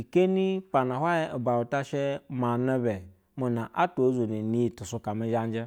kwi pana have ubanta she mane se na ata ozono niyi tu suka zajɛ